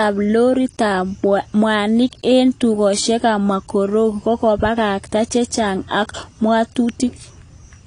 ap lorit ap kmwanik en tukoshiek ap morogoro kokopakacha chechang ak kamwatutik